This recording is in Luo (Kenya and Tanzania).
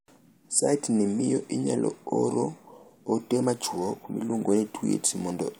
Site ni miyo inyalo oro ote machuok miluongo ni tweets mondo